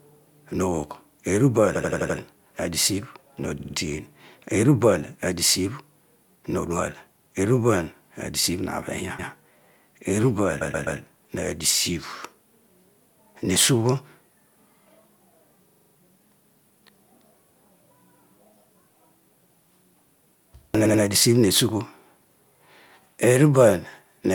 nodua erubal nadisibh uobin ya. erubal nadisibh bue sugho erubal